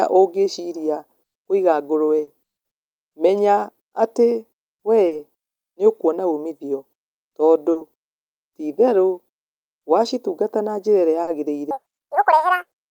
ũngĩĩciria kũiga ngũrũwe, menya atĩ we nĩũkuona úmithio tondũ, ti itherũ, wacitungata na njĩra ĩrĩa yagĩrĩire, cigũkũrehera umithio